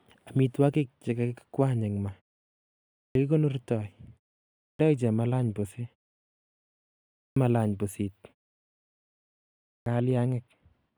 Amitwogiik che kakinywany en maa, ko kikonortoi kindo chemalany pusi simalany busit kaliangiik.